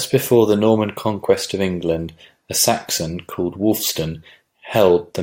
before the Norman conquest of England a Saxon called Wulfstan held the